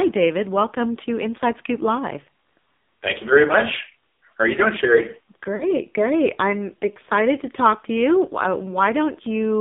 David. Welcome to Inside Scoop Live. Thank you very much. How are you doing, Sherry? Great, great. I'm excited to talk to you. Uh, why don't you